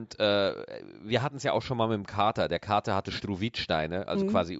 äh, wir hatten es ja auch schon mal mit dem Kater. Der Kater hatte Struvitsteine, also mhm. quasi